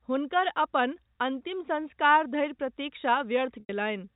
हुनकर अपन अन्तिम संस्कार धरि प्रतीक्षा व्यर्थ गेलनि।